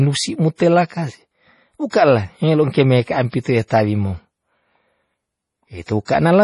kinusi mutela kase hukala he lo ong ki me ka ampit tu eta wimou, itu ka nala